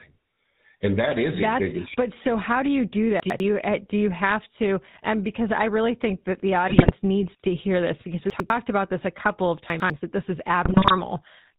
and that is That's, but so how do you do that do you eh, do you have to and because i really think that the audience needs to hear this because we've talked about this a couple of times that this is abnormal